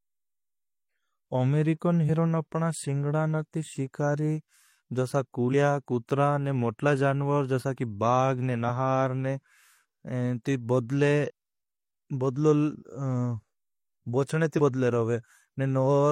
अमेरिकन हीरन अपना सिंगडा नती शीकारी जसा कुलिया, कुत्रा ने मोटला जानवर जसा की बाग ने नहार ने ती बदले, बदलो। बचने ती बदले रोगे ने नौर